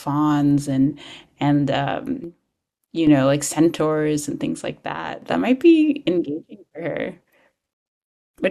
fawns and and um you know, like centaurs and things like that. That might be engaging for her. What